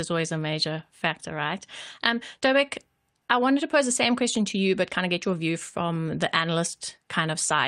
is always a major factor, right? Um, Dobek, I wanted to pose the same question to you, but kind of get your view from the analyst kind of side.